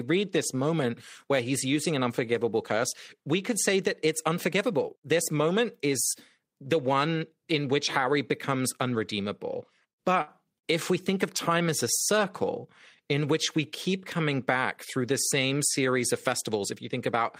read this moment where he's using an unforgivable curse, we could say that it's unforgivable. This moment is the one in which Harry becomes unredeemable. But if we think of time as a circle in which we keep coming back through the same series of festivals, if you think about